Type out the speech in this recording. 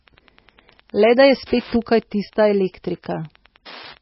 Le da je spet tukaj tista elektrika.